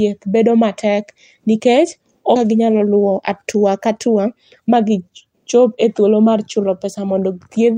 thieth bedo matek nikech ok gi nyalo luwo hatua ka hatua ma gi chop e thuolo mar chulo pesa mondo thiedh